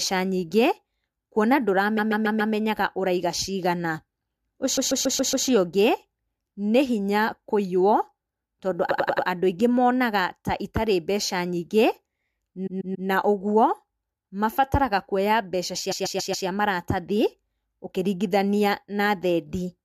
mbeca nyingĩ, kuona ndũramenyaga ũraiga cigana. Ũcio ũngĩ nĩ hinya kũiywo, tondũ andũ aingĩ monaga ta itarĩ mbeca nyingĩ na ũguo mabataraga kuoya mbeca cia maratathi ũkĩringithania na thendi.